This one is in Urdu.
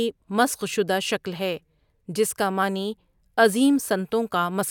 مسخ شدہ شکل ہے جس کا معنی 'عظیم سنتوں کا